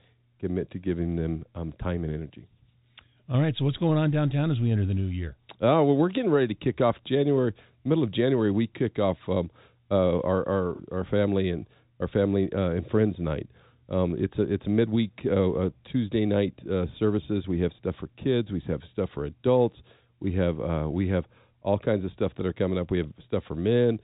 commit to giving them um, time and energy. All right. So what's going on downtown as we enter the new year? Uh, well, we're getting ready to kick off January, middle of January. We kick off um, uh, our, our our family and our family uh, and friends night. Um, it's a it's a midweek uh, a Tuesday night uh, services. We have stuff for kids. We have stuff for adults. We have uh, we have all kinds of stuff that are coming up. We have stuff for men.